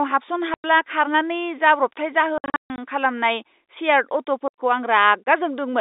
हाबसन हाब्ला खारनानै जाब्रबथाय जाहोहां खालामनाय शेयार्ड अट'फोरखौ आं रागा जोंदोंमोन!